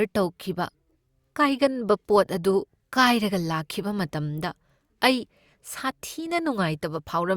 ꯇꯧꯈꯤꯕ ꯀꯥꯏꯒꯟꯕ ꯄꯣꯠ ꯑꯗꯨ ꯀꯥꯏꯔꯒ ꯂꯥꯛꯈꯤꯕ ꯃꯇꯝꯗ ꯑꯩ ꯁꯥꯊꯤꯅ ꯅꯨꯉꯥꯏꯇꯕ ꯐꯥꯎꯔꯝꯃꯤ꯫